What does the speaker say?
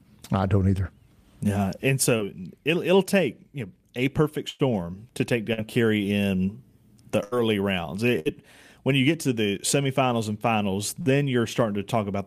I don't either. Yeah, and so it'll it'll take you know, a perfect storm to take down Carey in the early rounds. It, it, when you get to the semifinals and finals, then you're starting to talk about